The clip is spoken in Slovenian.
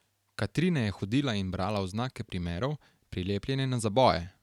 Katrine je hodila in brala oznake primerov, prilepljene na zaboje.